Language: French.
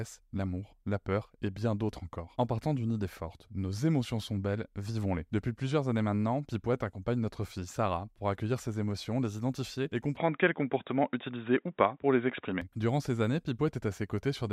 l'amour, la peur et bien d'autres encore. En partant d'une idée forte, nos émotions sont belles, vivons-les. Depuis plusieurs années maintenant, Pipouette accompagne notre fille Sarah pour accueillir ses émotions, les identifier et comprendre quels comportements utiliser ou pas pour les exprimer. Durant ces années, Pipouette est à ses côtés sur des